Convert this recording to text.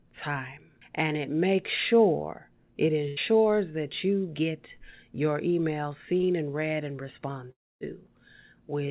time and it makes sure it ensures that you get your email seen and read and responded to, which